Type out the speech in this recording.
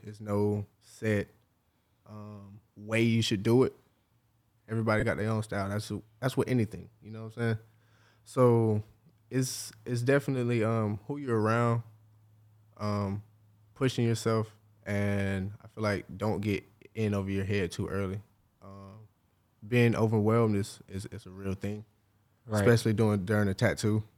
There's no set um, way you should do it. Everybody got their own style. That's that's with anything. You know what I'm saying? So it's it's definitely um, who you're around, um, pushing yourself, and I feel like don't get in over your head too early being overwhelmed is, is, is a real thing, right. especially doing during a tattoo.